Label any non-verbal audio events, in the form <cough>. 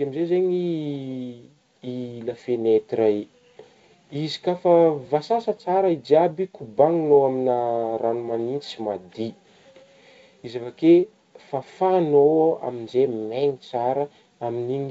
amin'izay zegny <hesitation> la fenêtre io ,izy koa efa voasasa tsara izy jiaby kobaninao amin'ny rano manintsy madiy, izy avy eo koa fafanao amin'izay maina tsara amin'igny